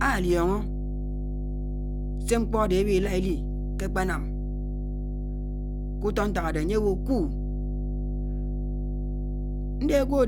á lioño sé mkpó ádè ábihi lá ili ke ákpè nám k'utó ntàk ádè ányè bò kù, ndé ágwò